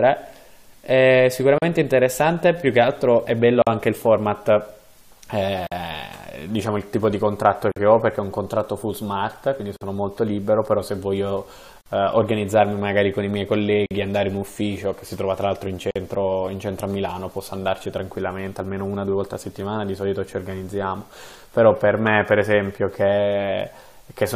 È sicuramente interessante, più che altro è bello anche il format, eh, diciamo il tipo di contratto che ho, perché è un contratto full smart, quindi sono molto libero, però se voglio eh, organizzarmi magari con i miei colleghi, andare in ufficio, che si trova tra l'altro in centro, in centro a Milano, possa andarci tranquillamente almeno una o due volte a settimana, di solito ci organizziamo. Però per me, per esempio, che, che